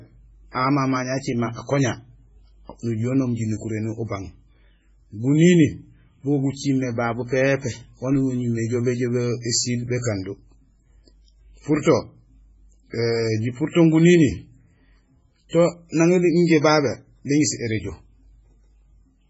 aw han mé amñéén acimé akoña, nujuhé unoom jinukuréni ubang, gunini bogo gucimé babu pépé waan uñumé éjjol bésiil békando. Puruto, éé jipurto gunini to nang injé éli babé béŋéés érajo,